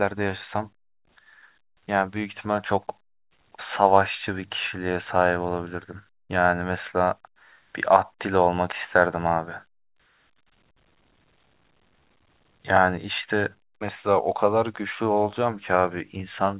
yaşasam, yani büyük ihtimal çok savaşçı bir kişiliğe sahip olabilirdim. Yani mesela bir Attila olmak isterdim abi. Yani işte mesela o kadar güçlü olacağım ki abi insan